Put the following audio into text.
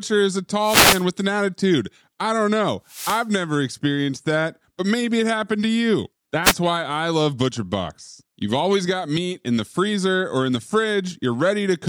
butcher is a tall man with an attitude. I don't know. I've never experienced that, but maybe it happened to you. That's why I love ButcherBox. You've always got meat in the freezer or in the fridge. You're ready to